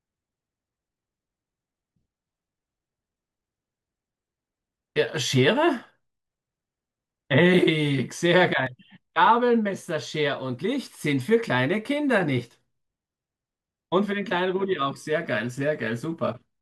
Ja, Schere? Ey, sehr geil. Gabel, Messer, Schere und Licht sind für kleine Kinder nicht. Und für den kleinen Rudi auch. Sehr geil, sehr geil, super.